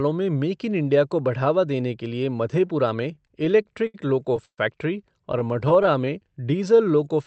में make in India को बढ़ावा देने के लिए मधेपुरा में इलेक्ट्रिक लोको फ़ैक्ट्री और मढ़ौरा में डीज़ल लोको